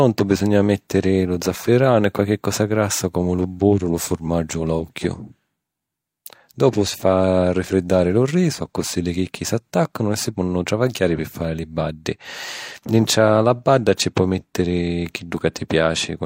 prontu, bisogna mèttiri lu zafaranu e qualchi cosa grassa, comu lu burru, lu furmaggiu, o l’ogghiu. Dopu, si fa rifriddari lu risu, accussì li chicchi s’attàccanu e si ponnu travaghiari pi fari li baddi. Dintra la badda ci po' mèttiri chiddu ca ti piaci.